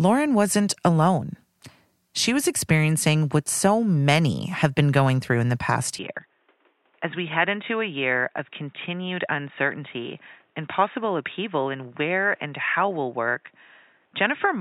Lauren wasn't alone. She was experiencing what so many have been going through in the past year. As we head into a year of continued uncertainty and possible upheaval in where and how we'll work, Jennifer